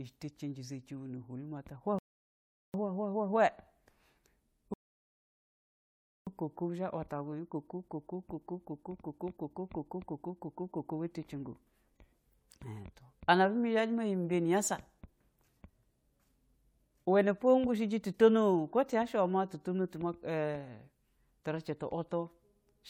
ɛ te chini zɛchi bu nu huln mate whɛ whɛ whɛ uko uko, dɛza uwo ta gu uko wilo ulha uko uko uko uko uko uko ngɛ hɛin to, ana vwɛ mi zha ma hiu mbihɛni yan sa iwɛ hɛ po in sushijɛ tu tonoo ko ta ya shɛ iwɛ me tu tono turichɛ tu tu utu,